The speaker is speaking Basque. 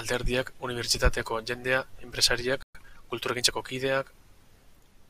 alderdiak, unibertsitateko jendea, enpresariak, kulturgintzako kideak...